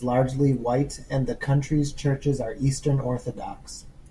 largely white, and the country's churches are Eastern Orthodox.